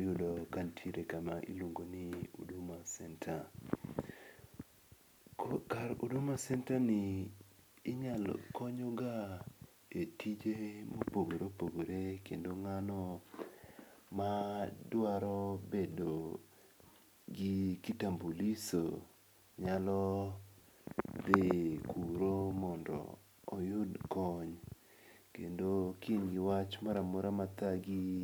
ibiroyudo kantiere kama iluongoni huduma centre. Kar huduma centreni inyalo konyoga e tije mopogore opogore kendo ng'ano madwaro bedo gi kitambuliso nyalo dhi kuro mondo oyud kony, kendo kin giwach moramora madhagi